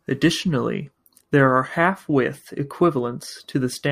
Additionally, there are halfwidth equivalents to the standard